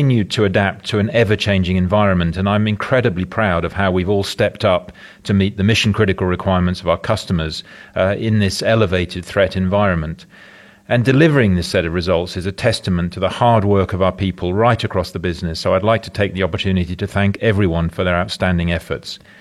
continued to adapt to an ever changing environment, and I'm incredibly proud of how we've all stepped up to meet the mission critical requirements of our customers uh, in this elevated threat environment. And delivering this set of results is a testament to the hard work of our people right across the business. So I'd like to take the opportunity to thank everyone for their outstanding efforts.